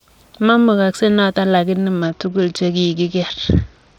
Memugaksei notok iakini ma tugul che kikiker.